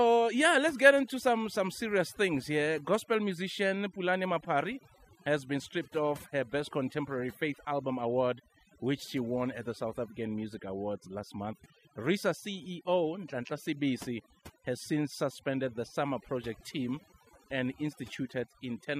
So yeah, let's get into some some serious things here. Gospel musician Pulane Maphari has been stripped of her Best Contemporary Faith Album Award, which she won at the South African Music Awards last month. RISA CEO Nhlanhla Sibisi has since suspended the SAMA project team and instituted internal